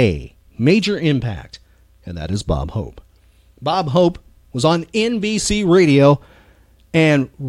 major impact, and that is Bob Hope. Bob Hope was on NBC Radio, and